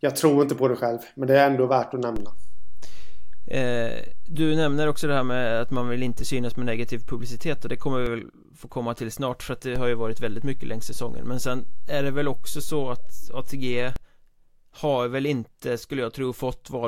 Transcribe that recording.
jag tror inte på det själv. Men det är ändå värt att nämna. Eh, du nämner också det här med att man vill inte synas med negativ publicitet och det kommer vi väl få komma till snart för att det har ju varit väldigt mycket längs säsongen men sen är det väl också så att ATG har väl inte, skulle jag tro, fått vad